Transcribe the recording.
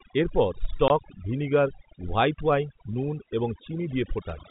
এরপর, stock, vinegar, white wine, নুন, এবং চিনি দিয়ে ফোটান